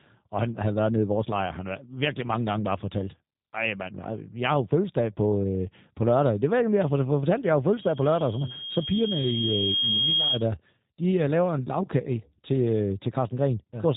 og han havde været nede i vores lejr, han har virkelig mange gange bare fortalt, ej mand, jeg har jo fødselsdag på, øh, på lørdag. Det ved jeg ikke, om jeg har fortalt, jeg har jo fødselsdag på lørdag. Sådan. Så pigerne i, øh, i min lejr der, de øh, laver en lavkage til, øh, til Carsten Gren. De ja. går